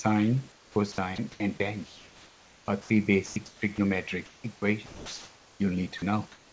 Sine, cosine and tangent are three basic trigonometric equations you'll need to know.